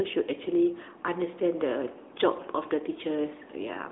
also actually understand the job of the teachers ya